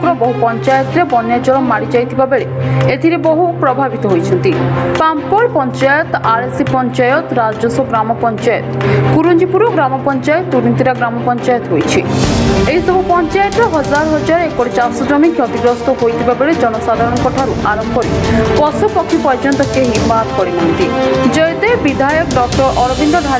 বহু পঞ্চায়েতরে বন্যা জল মাড়ি যাই বেড়ে এতে বহু প্রভাবিত হয়েছেন পাম্পল পঞ্চায়েত আরএসি পঞ্চায়েত রাজস্ব গ্রাম পঞ্চায়েত কুরঞ্জিপুর গ্রাম পঞ্চায়েত তুরিন্তিরা গ্রাম পঞ্চায়েত রয়েছে এইসব পঞ্চায়েত হাজার হাজার একর চাষ জমি ক্ষতিগ্রস্ত হয়ে জনসাধারণ আরম্ভ করে পশুপক্ষী পর্যন্ত কে বাদ করে না জয়দেব বিধায়ক ডক্টর অরবিন্দ ঢালি